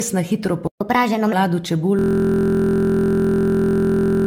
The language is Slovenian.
na hitro popraženo mlado čebulo,